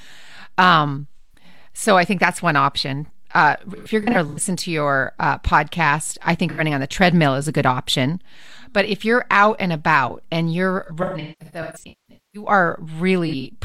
Um, so I think that's one option. Uh, if you're going to listen to your uh, podcast, I think running on the treadmill is a good option. But if you're out and about and you're running with those in, you are really